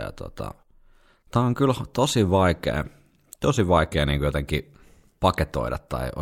ja tota, tämä on kyllä tosi vaikea, tosi vaikea niin jotenkin paketoida tai